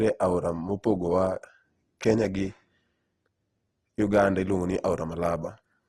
aora mopogowa Kenya gi Uganda iluongo ni aora Malaba.